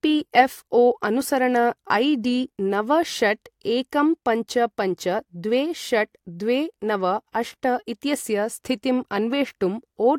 ई.पी.एफ़्.ओ.अनुसरण A D नव षट् एकं पञ्च पञ्च द्वे षट् द्वे नव अष्ट इत्यस्य स्थितिम् अन्वेष्टुम्